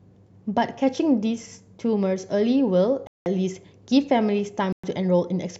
but catching these tumours early will at least give families time to enrol in